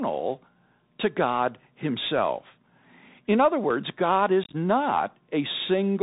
to God Himself. In other words, God is not a single,